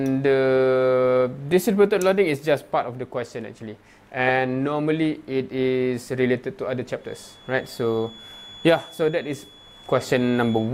uh, distributed loading is just part of the question actually and normally it is related to other chapters right so yeah so that is question number